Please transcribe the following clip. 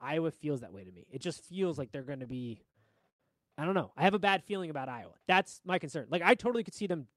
Iowa feels that way to me. It just feels like they're going to be. I don't know. I have a bad feeling about Iowa. That's my concern. Like I totally could see them